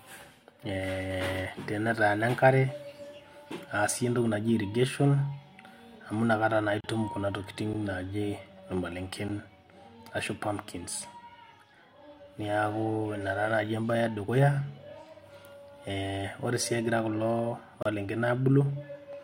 eh tenetaana enkare aasie entoki naji irrigation amu inakata naa itum kuna tokiting naaji irmalengen ashu pumpkins niaku ina taa naaji embaye edukuya eh ore sii egira kulo malengen abulu